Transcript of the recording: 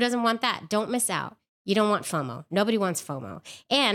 doesn't want that? Don't miss out. You don't want FOMO. Nobody wants FOMO. And